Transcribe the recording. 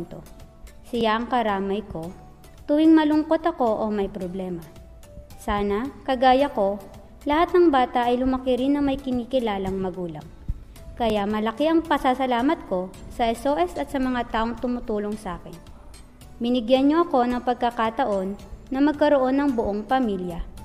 Siya ang karamay ko tuwing malungkot ako o may problema. Sana, kagaya ko, lahat ng bata ay lumaki rin na may kinikilalang magulang. Kaya malaki ang pasasalamat ko sa SOS at sa mga taong tumutulong sa akin. Binigyan niyo ako ng pagkakataon na magkaroon ng buong pamilya